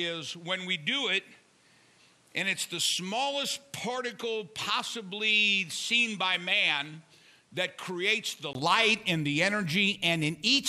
is when we do it, and it's the smallest particle possibly seen by man that creates the light and the energy. And in each